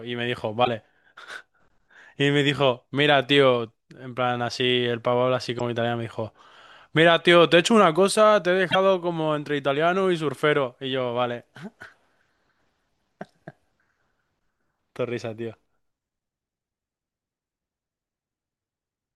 Y me dijo, vale. Y me dijo, mira, tío, en plan así, el pavo habla así como italiano, me dijo, mira, tío, te he hecho una cosa, te he dejado como entre italiano y surfero. Y yo, vale, te risa, tío.